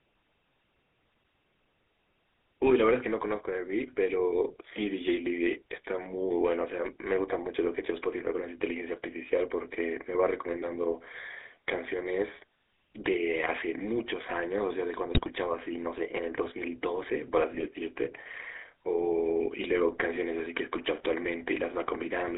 Uy, la verdad es que no conozco Airbnb, pero sí, DJ Libby está muy bueno. O sea, me gusta mucho lo que ha hecho Spotify con esa inteligencia artificial porque me va recomendando canciones de hace muchos años, o sea, de cuando escuchaba así, no sé, en el 2012, por así decirte, o, y luego canciones así que escucho actualmente y las va combinando